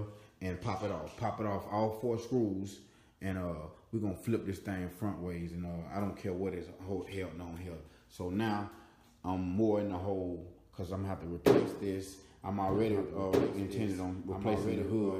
and pop it off. Pop it off all four screws, and uh, we're gonna flip this thing front ways. And uh, I don't care what is held on here. So now I'm more in the hole because I'm gonna have to replace this. I'm already uh, intended on replacing the hood.